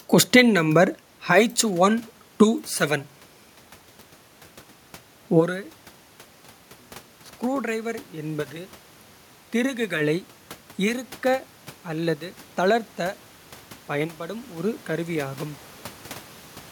ஒரு ஸ்க்ரூடிரைவர் என்பது திருகுகளை இறுக்க அல்லது. தளர்த்த பயன்படும் ஒரு கருவியாகும்.